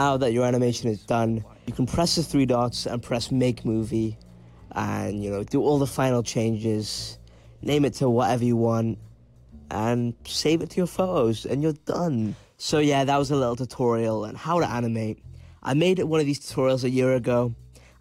that your animation is done, you can press the three dots and press make movie and you know do all the final changes, name it to whatever you want and save it to your photos and you're done. So yeah, that was a little tutorial on how to animate. I made one of these tutorials a year ago